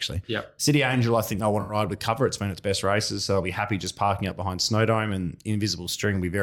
actually. Yeah, City Angel, I think they'll want ride with cover. It's been its best races, so they'll be happy just parking up behind Snowdome and Invisible String. Will be very